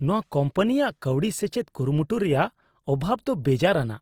ᱱᱚᱶᱟ ᱠᱳᱢᱯᱟᱱᱤᱭᱟᱜ ᱠᱟᱹᱣᱰᱤ ᱥᱮᱪᱮᱫ ᱠᱩᱨᱩᱢᱩᱴᱩ ᱨᱮᱭᱟᱜ ᱚᱵᱷᱟᱵᱽ ᱫᱚ ᱵᱮᱡᱟᱨᱟᱱᱟᱜ ᱾